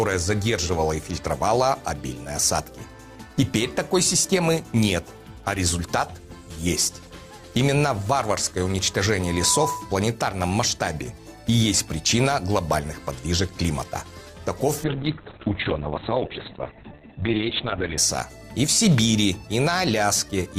задерживала и фильтровала обильные осадки. Теперь такой системы нет, а результат есть. Именно варварское уничтожение лесов в планетарном масштабе и есть причина глобальных подвижек климата. Таков вердикт ученого сообщества. Беречь надо леса. И в Сибири, и на Аляске, и